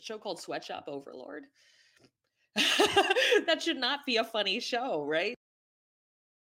show called Sweatshop Overlord. that should not be a funny show, right?